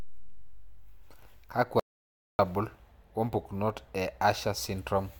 Kakwa ibulabul wompukunot e Usher syndrome,